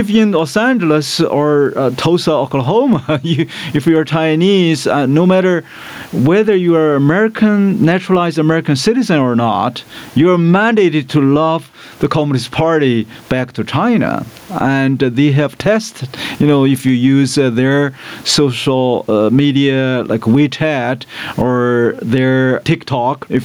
in Los Angeles or uh, Tulsa, Oklahoma, you, if you're Chinese, uh, no matter whether you are American, naturalized American citizen or not, you are mandated to love the Communist Party back to China and they have tested you know if you use uh, their social uh, media like WeChat or their TikTok if